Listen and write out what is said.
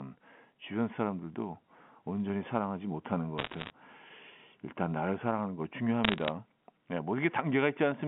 주변 사람들도 온전히 사랑하지 못하는 것 같아요. 일단 나를 사랑하는 거 중요합니다. 네, 뭐 이게 단계가 있지